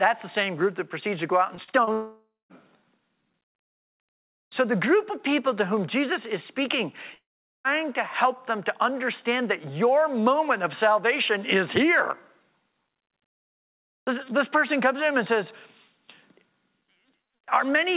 that's the same group that proceeds to go out and stone So, the group of people to whom Jesus is speaking, trying to help them to understand that your moment of salvation is here. This, this person comes to him and says, Are many